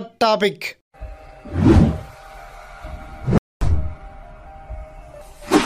topic